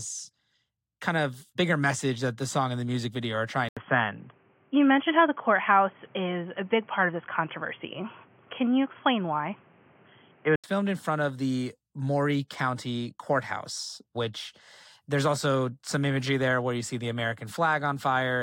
this kind of bigger message that the song and the music video are trying to send. You mentioned how the courthouse is a big part of this controversy. Can you explain why? It was filmed in front of the Maury County Courthouse, which there's also some imagery there where you see the American flag on fire